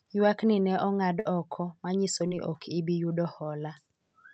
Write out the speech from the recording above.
ywak ni ne ong'ad oko ,manyiso ni ok ibi yudo hola